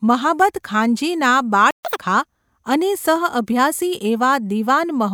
મહાબતખાનજીના બાળસખા, અને સહઅભ્યાસી એવા દિવાન